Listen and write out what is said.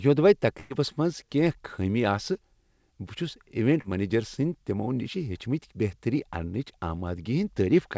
یوٚدوے تقریبس منز کینٛہہ خامیہ آسہٕ، بہٕ چھس ایونٹ منیجر سنٛز تمو نشہ ہیچھتھ بہتری اننچ آمادگی ہندۍ تعریف